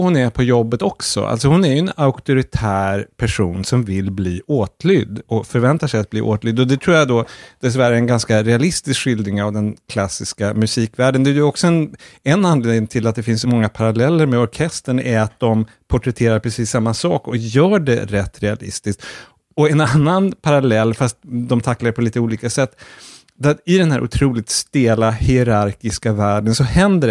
hon är på jobbet också. Alltså hon är ju en auktoritär person som vill bli åtlydd och förväntar sig att bli åtlydd. Och det tror jag då dessvärre är en ganska realistisk skildring av den klassiska musikvärlden. Det är ju också en, en anledning till att det finns så många paralleller med orkestern är att de porträtterar precis samma sak och gör det rätt realistiskt. Och en annan parallell, fast de tacklar det på lite olika sätt, att i den här otroligt stela hierarkiska världen så händer det